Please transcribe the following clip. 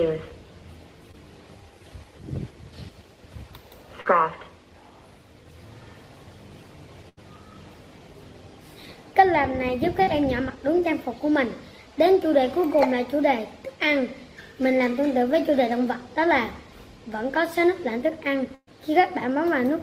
shoes scarf. Cách làm này giúp các em nhỏ mặc đúng trang phục của mình đến chủ đề cuối cùng là chủ đề thức ăn mình làm tương tự với chủ đề động vật đó là vẫn có số nút lạnh thức ăn khi các bạn bấm vào nút